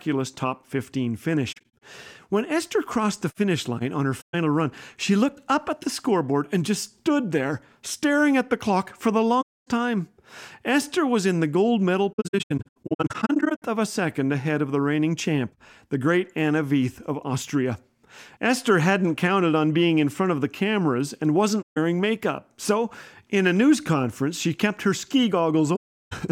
top 15 finish. When Ester crossed the finish line on her final run, she looked up at the scoreboard and just stood there, staring at the clock for the longest time. Ester was in the gold medal position, one hundredth of a second ahead of the reigning champ, the great Anna Veith of Austria. Ester hadn't counted on being in front of the cameras and wasn't wearing makeup, so in a news conference, she kept her ski goggles